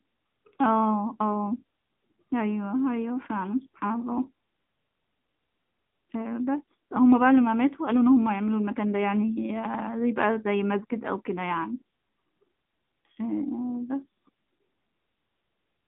اه اه ايوه ايوه فعلا سبحان الله آه، بس هما بقى لما ماتوا قالوا ان هما يعملوا المكان ده يعني آه، يبقى زي مسجد او كده يعني آه، بس